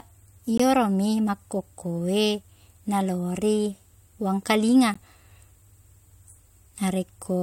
iyeromi makkukku e nalori wangkalinga narekko